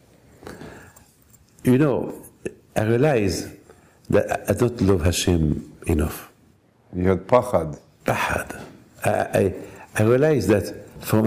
You know, I realize that I don't love Hashem enough. You had pachad. Pachad. I, I, I realized that from